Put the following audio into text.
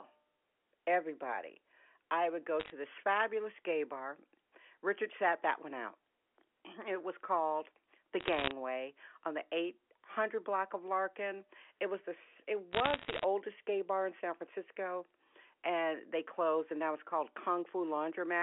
everybody. I would go to this fabulous gay bar. Richard sat that one out. It was called The Gangway on the 800 block of Larkin. It was the it was the oldest gay bar in San Francisco and they closed and now it's called Kung Fu Laundromat.